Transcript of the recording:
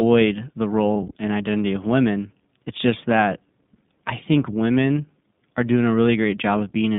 avoid the role and identity of women. It's just that I think women are doing a really great job of being